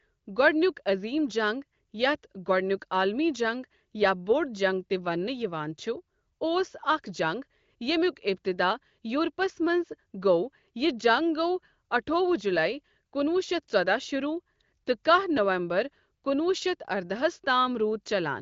گۄڈنیک عٔظیٖم جنٛگ یَتھ گۄڈنیک عالمی جَنٛگ، یا بوٚڑ جنٛگ تہِ ونٛنہٕ یوان چھ اوس اَکھ جنٛگ ییٚمیک اِبتِدا یورپَس منٛز گو یہِ جَنٛگ گوو اٹھوُہ جلے کُنوُہ شیتھ ژوداہ شروع تہٕ کہہ نومبر کُنوُہ شیتھ ارداہس تام روٗد چَلان۔